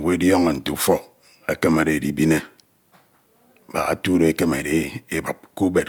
owu edioño nte ufok ekemede ndibine, mbak etudo ekeme ndibup ke ubed